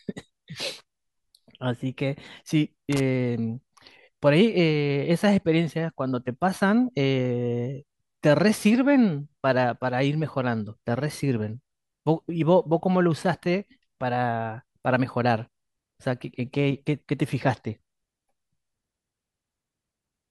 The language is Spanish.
Así que sí, eh, Por ahí eh, esas experiencias cuando te pasan, eh, te resirven para, para ir mejorando, te resirven. Vo- ¿Y vos, vos cómo lo usaste para, para mejorar? O sea, ¿qué, qué, qué- qué te fijaste?